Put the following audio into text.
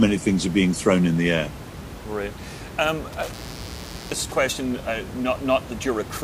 many things are being thrown in the air Great. Um, question, uh, not not that you're a critic,